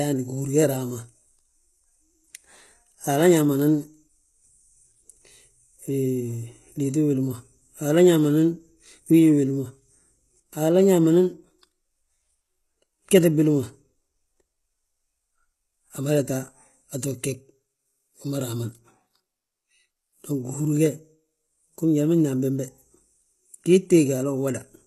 yaani gihύri ge raama Haala ñaamani, Haala ñamanan liitu uwili, Haala ñaamanan wiyi uwili, Haala ñaamanan bjéte bwili ma. Amada taa ato geg wima raaman. Dong gihuri ge, njali ma nyaam bembe, gii téegi hala uwoda,